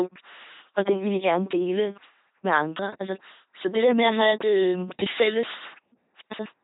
og den ville I gerne dele med andre. Altså, så det der med at have et, øh, et fælles